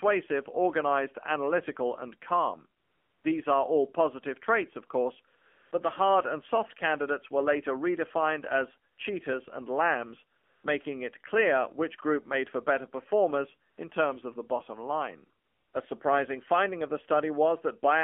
persuasive, organised, analytical, and calm. These are all positive traits, of course, but the hard and soft candidates were later redefined as cheetahs and lambs, making it clear which group made for better performers in terms of the bottom line. A surprising finding of the study was that buyout